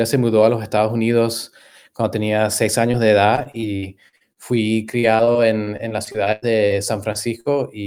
se mudó a los Estados Unidos cuando tenía seis años de edad y fui criado en, en las ciudades de San Francisco